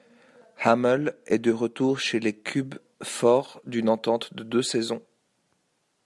Hammel est de retour chez les Cubs fort d'une entente de deux saisons.